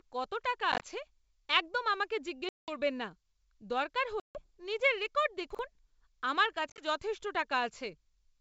কত টাকা আছে একদম আমাকে জিজ্ঞেস করবেন না। দরকার হলে নিজের রেকর্ড দেখুন। আমার কাছে যথেষ্ট টাকা আছে।